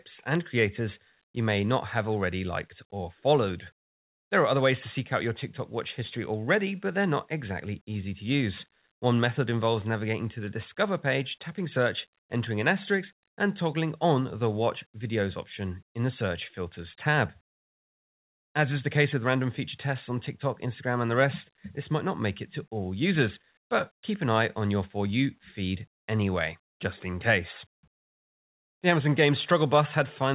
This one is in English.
clips and creators you may not have already liked or followed. There are other ways to seek out your TikTok watch history already, but they're not exactly easy to use. One method involves navigating to the Discover page, tapping search, entering an asterisk, and toggling on the Watch Videos option in the Search Filters tab. As is the case with random feature tests on TikTok, Instagram, and the rest, this might not make it to all users, but keep an eye on your For You feed anyway, just in case. The Amazon Games struggle bus had finally